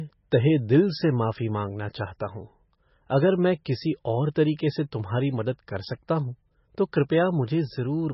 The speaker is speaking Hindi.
तहेदिल से माफी मांगना चाहता हूँ! अगर मैं किसी और तरीके से तुम्हारी मदद कर सकता हूँ, तो कृपया मुझे ज़रूर